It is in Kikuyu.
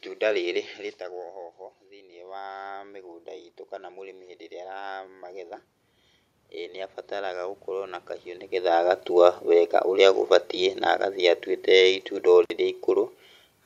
itunda rĩrĩ rĩtagwo Hoho thiinĩ wa mĩgũnda itũ kana mũrĩmi hĩndĩ ĩrĩa aramagetha, nĩ abataraga gũkorwo na kahiũ nĩgetha agatua wega ũrĩa gũbatiĩ na agathiĩ atuĩte itunda o rĩrĩa ikũrũ